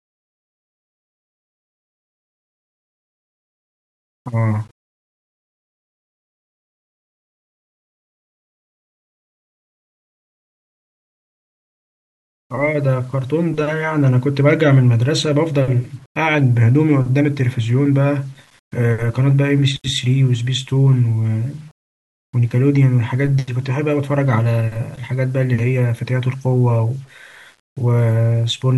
اه اه ده الكرتون ده يعني انا كنت برجع من المدرسه بفضل قاعد بهدومي قدام التلفزيون بقى آه قناه بقى ام سي 3 وسبيستون و- ونيكلوديان والحاجات دي كنت بحب قوي اتفرج على الحاجات بقى اللي هي فتيات القوه و- وسبونج